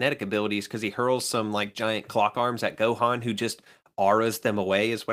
abilities because he hurls some like giant clock arms at Gohan who just auras them away is what